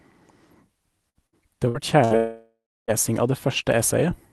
Det vart kjærleik lesing av det første essayet.